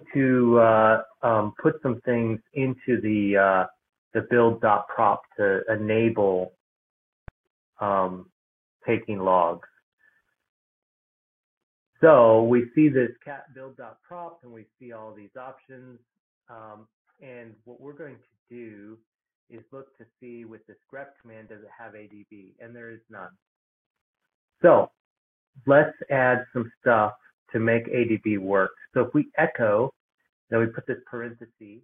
to uh, um, put some things into the uh, the build.prop to enable um, taking logs. So we see this cat build.prop and we see all these options. Um, and what we're going to do is look to see with this grep command, does it have ADB? And there is none. So let's add some stuff to make ADB work. So if we echo, then we put this parenthesis